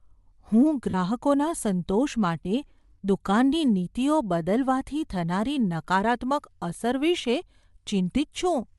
હું ગ્રાહકોના સંતોષ માટે દુકાનની નીતિઓ બદલવાથી થનારી નકારાત્મક અસર વિશે ચિંતિત છું.